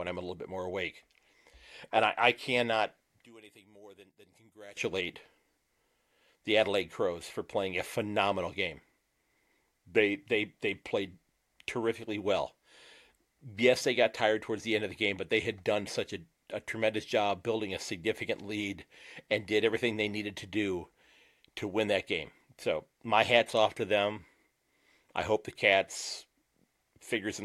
when I'm a little bit more awake. And I, I cannot do anything more than, than congratulate the Adelaide Crows for playing a phenomenal game. They they they played terrifically well. Yes, they got tired towards the end of the game, but they had done such a, a tremendous job building a significant lead and did everything they needed to do to win that game. So my hat's off to them. I hope the Cats figure some